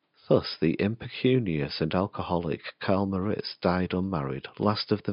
Thus the impecunious and alcoholic Karl-Moritz died unmarried, last of the